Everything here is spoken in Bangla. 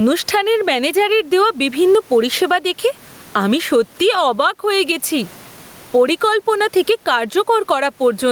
অনুষ্ঠানের ম্যানেজারের দেওয়া বিভিন্ন পরিষেবা দেখে আমি সত্যিই অবাক হয়ে গেছি পরিকল্পনা থেকে কার্যকর করা পর্যন্ত,